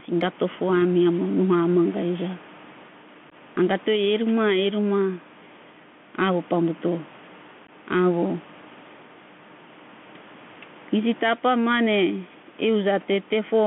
singa tofo ami amo nuha amanga uja angato eruma - eruma awo pambuto awo iji tapa mane euja te tefo